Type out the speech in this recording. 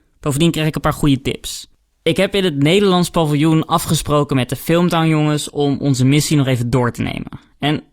Bovendien krijg ik een paar goede tips. Ik heb in het Nederlands paviljoen afgesproken met de Filmtown jongens om onze missie nog even door te nemen. En